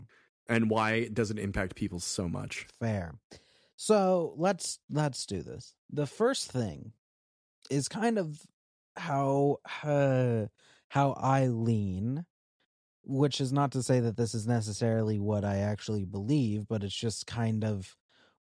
And why does it impact people so much? Fair. So let's let's do this. The first thing is kind of how uh, how I lean, which is not to say that this is necessarily what I actually believe, but it's just kind of